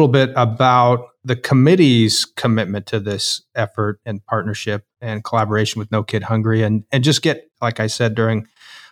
bit about the committee's commitment to this effort and partnership and collaboration with No Kid Hungry and, and just get, like I said during